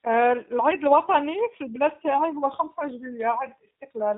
العيد الوطني في البلاد تاعي هو خمسه جويليه، عيد الإستقلال.